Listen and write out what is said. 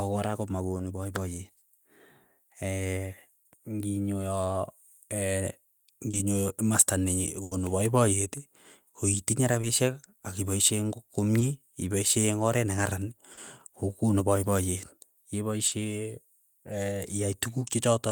kora komakonu poipoyeet, ng'inyo yaa ng'inyo masta ni konu paipayeet ko itinye rapishek akipaishe eng' komie, ipaishe eng' oret nekaran kokonu poipoyet, yepaishe iyai tukuk chechotok